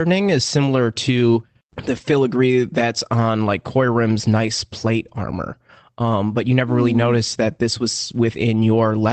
is similar to the filigree that's on like Koirim's nice plate armor, um, but you never really mm. noticed that this was within your